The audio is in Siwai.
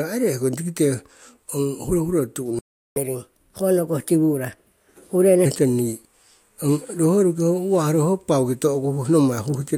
ai ehkong tikite ong hurohuro tu'niring honno koh tiwura. Huhroro nohihetong nii ong roho oruki ho u'wah roho pauki to'ku nommai huhtiro